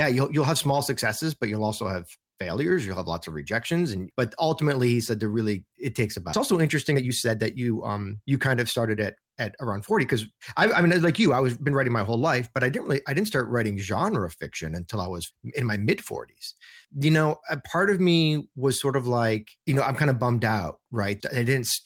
you'll, you'll have small successes but you'll also have failures you'll have lots of rejections and but ultimately he said to really it takes about also interesting that you said that you um you kind of started at at around 40 because I, I, mean like you i was been writing my whole life but i didn't really i didn't start writing genre fiction until i was in my mid 40s you know a part of me was sort of like you know i'm kind of bummed out right i didn't